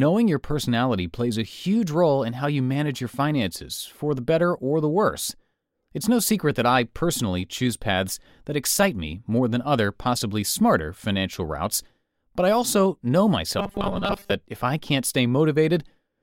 knowing your personality plays a huge role in how you manage your finances, for the better or the worse. It's no secret that I personally choose paths that excite me more than other, possibly smarter financial routes, but I also know myself well enough that if I can't stay motivated,